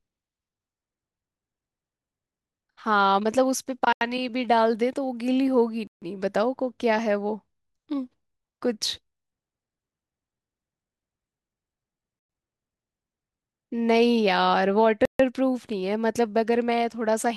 हाँ मतलब उस पे पानी भी डाल दे तो वो गीली होगी नहीं बताओ को क्या है वो हम्म, कुछ नहीं यार वाटर प्रूफ नहीं है मतलब अगर मैं थोड़ा सा